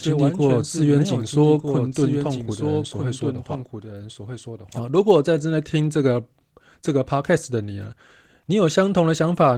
些完全是没有经历过资源紧缩、困顿、痛苦的人所会说的话。好，如果在正在听这个这个 podcast 的你啊，你有相同的想法，